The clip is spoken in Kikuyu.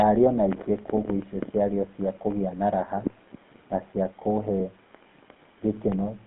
ndarĩ naingĩ koguo nguo icio ciarĩ o ciakũgĩa na raha, na ciakũhe gĩkeno